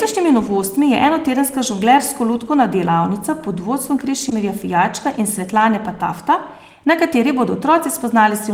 letošnjimi novostmi je enotedenska žonglersko lutkovna delavnica pod vodstvom Krešimirja Fijačka in Svetlane Patafta, na kateri bodo otroci spoznali